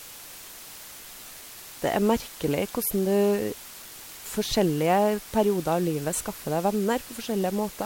Det er merkelig kossen du forskjellige perioder av livet skaffer deg venner på forskjellige måter.